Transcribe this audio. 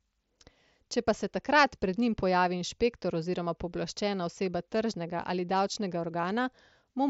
Če pa se takrat pred njim pojavi inšpektor oziroma pooblaščena oseba tržnega ali davčnega organa, mu